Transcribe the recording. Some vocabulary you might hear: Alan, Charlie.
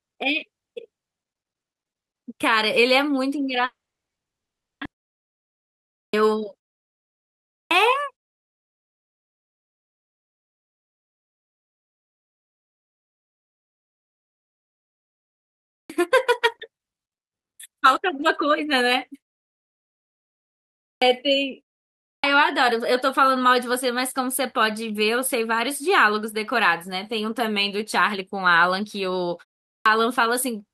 É, cara, ele é muito engraçado. Eu. É, falta alguma coisa, né? É, tem. Ah, eu adoro. Eu tô falando mal de você, mas como você pode ver, eu sei vários diálogos decorados, né? Tem um também do Charlie com o Alan, que o, Alan fala assim: